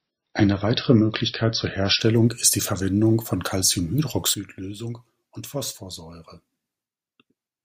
Eine weitere Möglichkeit zur Herstellung ist die Verwendung von Calciumhydroxid-Lösung und Phosphorsäure.